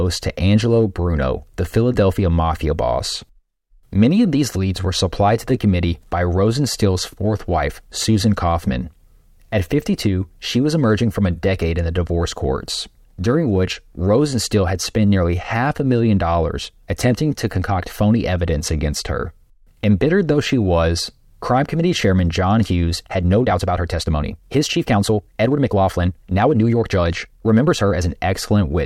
host to Angelo Bruno, the Philadelphia mafia boss. Many of these leads were supplied to the committee by Rosenstiel's fourth wife, Susan Kaufman. At 52, she was emerging from a decade in the divorce courts during which Rosenstiel had spent nearly half a million dollars attempting to concoct phony evidence against her. Embittered though she was, Crime Committee Chairman John Hughes had no doubts about her testimony. His chief counsel, Edward McLaughlin, now a New York judge, remembers her as an excellent